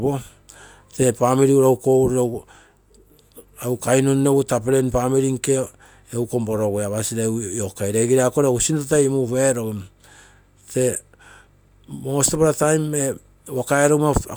fee famili lou kogururo egu kainonno egu taa plan famili nke egu komporogui apasi kainonno egu taa plan famili nke egu komporogui apasi lee oke lee lirakoro egu sinto toi move eerogim tee moo sepla taim ee waka eerosimo